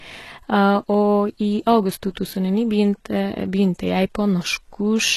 Og i august to tusen og ni begynte begynte jeg på norskkurs.